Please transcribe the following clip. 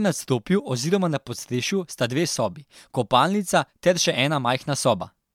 nadstropju oziroma na podstrešju sta dve sobi, kopalnica ter še ena majhna soba.